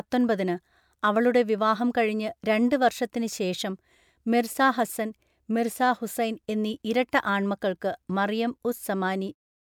പത്തൊന്‍പതിനു, അവളുടെ വിവാഹം കഴിഞ്ഞ് രണ്ട് വർഷത്തിന് ശേഷം, മിർസ ഹസ്സൻ, മിർസ ഹുസൈൻ എന്നീ ഇരട്ട ആൺമക്കൾക്ക് മറിയം ഉസ് സമാനി ജന്മം